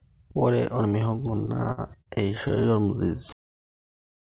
Ore ormihogo na eishoii ormizizi